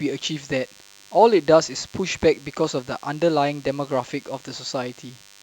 we achieve that all it does is push back because of the underlying demographic of the society